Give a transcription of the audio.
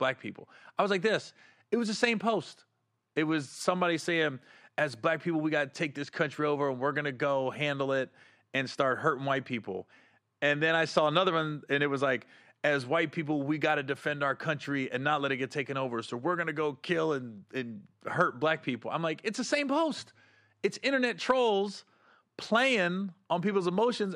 black people." I was like, "This." It was the same post. It was somebody saying, as black people, we got to take this country over and we're going to go handle it and start hurting white people. And then I saw another one and it was like, as white people, we got to defend our country and not let it get taken over. So we're going to go kill and, and hurt black people. I'm like, it's the same post. It's internet trolls playing on people's emotions